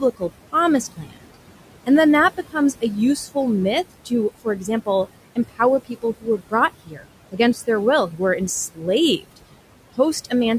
promised land. And then that becomes a useful myth to, for example, empower people who were brought here against their will, who were enslaved. Post